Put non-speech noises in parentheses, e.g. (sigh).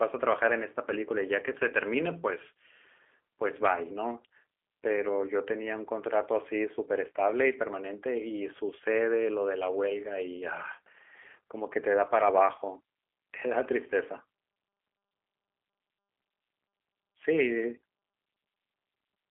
a trabajar en esta película y ya que se termine, pues, pues bye, ¿no? pero yo tenía un contrato así súper estable y permanente y sucede lo de la huelga y ah, como que te da para abajo, (laughs) te da tristeza. Sí,